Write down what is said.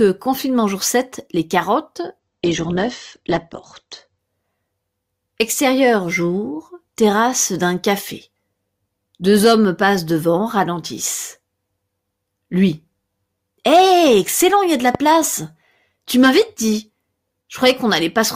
que confinement jour 7, les carottes, et jour 9, la porte. Extérieur jour, terrasse d'un café. Deux hommes passent devant, ralentissent. Lui. Hé, eh, excellent, il y a de la place. Tu m'invites, dit. Je croyais qu'on n'allait pas se